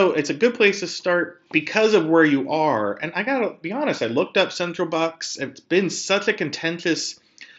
it's a good place to start because of where you are. And I gotta be honest, I looked up Central Bucks. It's been such a contentious